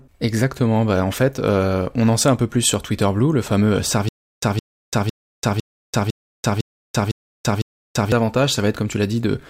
Exactement. Bah, en fait, euh, on en sait un peu plus sur Twitter Blue, le fameux euh, service avantages, ça va être, comme tu l'as dit, de,